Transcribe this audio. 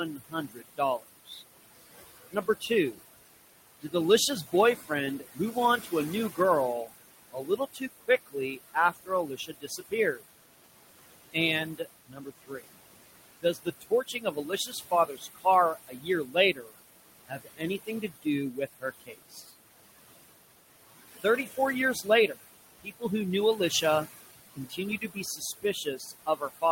$100? Number two, did Alicia's boyfriend move on to a new girl a little too quickly after Alicia disappeared? And number three, does the torching of Alicia's father's car a year later have anything to do with her case? 34 years later, people who knew Alicia continue to be suspicious of her father,